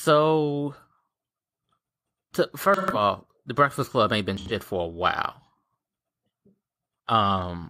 so. To, first of all, The Breakfast Club ain't been shit for a while. Um,